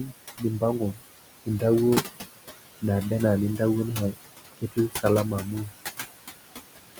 nimpangu intawuo, inaaba anaa inintawuo naa ketii usalama amu,